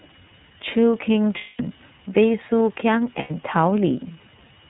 Chew Kheng Chuan Bey Soo Khiang and Tao Li